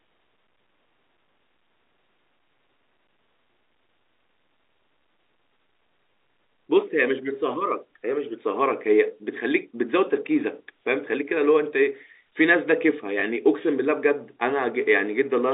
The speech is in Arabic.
بص هي مش بتسهرك هي مش بتسهرك هي بتخليك بتزود تركيزك فاهم تخليك كده اللي هو انت ايه في ناس ده كيفها يعني اقسم بالله بجد انا ج- يعني جدي الله